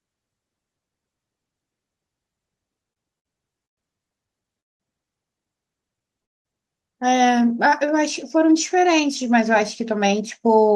É, ah, eu acho que foram diferentes, mas eu acho que também,